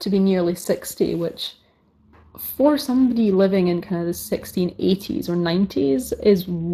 to be nearly 60, which for somebody living in kind of the 1680s or 90s is well